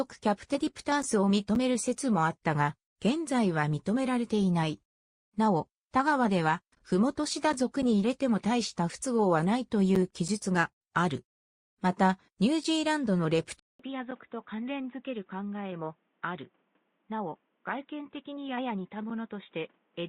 族キャプテディプタースを認める説もあったが、現在は認められていない。なお、田川では、ふもとシダ族に入れても大した不都合はないという記述がある。また、ニュージーランドのレプトレピア族と関連づける考えもある。なお、外見的にやや似たものとして、